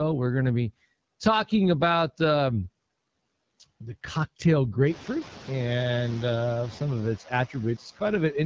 we're going to be talking about um, the cocktail grapefruit and uh, some of its attributes. It's kind of an